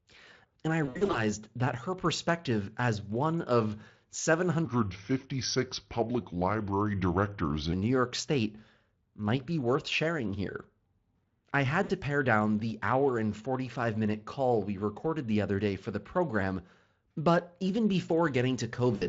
And I realized that her perspective as one of 756 public library directors in New York State might be worth sharing here. I had to pare down the hour and 45 minute call we recorded the other day for the program, but even before getting to COVID,